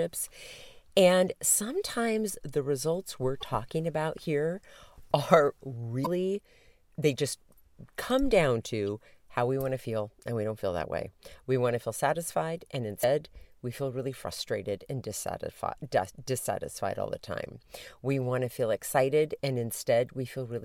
And sometimes the results we're talking about here are really, they just come down to how we want to feel, and we don't feel that way. We want to feel satisfied, and instead, we feel really frustrated and dissatisfied, dissatisfied all the time. We want to feel excited, and instead, we feel really